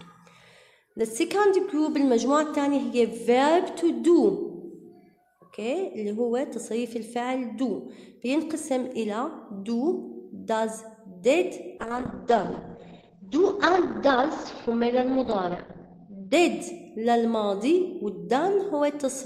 The second group المجموعة الثانية هي verb to do اوكي okay. اللي هو تصريف الفعل do بينقسم إلى do does did and done do and does هم للمضارع did للماضي done هو التصريف